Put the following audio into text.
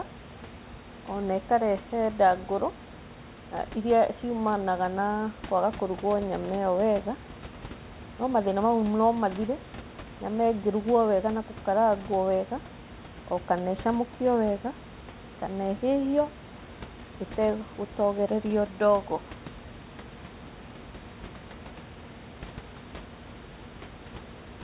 o na ĩkarehe ndangũrũ, iria ciumanaga na kwaga kũrugwo nyama ĩyo wega, no mathĩna mau no mathire nyama ĩngĩrugwo wega na gũkarangwo wega, o kana ĩcamũkio wega, kana ĩhĩhio ĩtegũtogererio ndogo.